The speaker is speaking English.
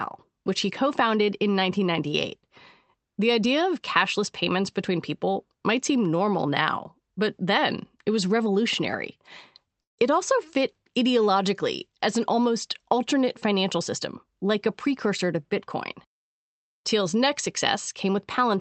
which he co-founded in 1998. The idea of cashless payments between people might seem normal now, but then it was revolutionary. It also fit ideologically as an almost alternate financial system, like a precursor to Bitcoin. Thiel's next success came with Palantir,